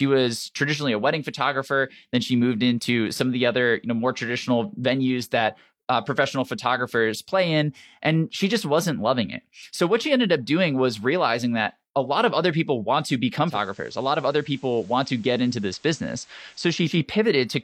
was traditionally a wedding photographer, then she moved into some of the other, you know, more traditional venues that uh, professional photographers play in, and she just wasn't loving it. So, what she ended up doing was realizing that a lot of other people want to become photographers. A lot of other people want to get into this business. So she pivoted to